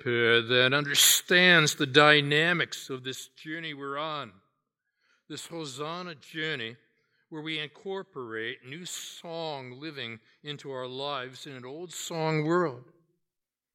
that understands the dynamics of this journey we're on, this Hosanna journey, where we incorporate new song living into our lives in an old song world.